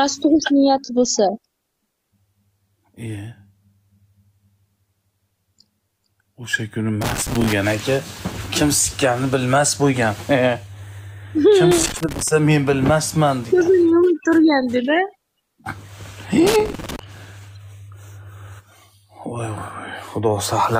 rost tug'ish niyati bo'lsa iya o'sha kuni mast bo'lgan aka kim sikkanini bilmas bo'lgan kim sikdi desa men bilmasman degan turgandida voy voy xudo